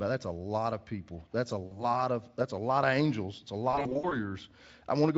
But that's a lot of people. That's a lot of that's a lot of angels. It's a lot of warriors. I want to go